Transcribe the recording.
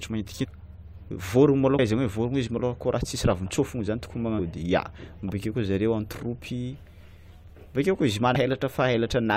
maintikentigny vôrogno malôha ahaizagna hoe vôrogno izy malôha kôa raha tsisy ravon-tsôfiny zany tokony magnatôdy ya, bakeo koa zareo en troupe, bakeo koa izy managna helatra fa helatranazy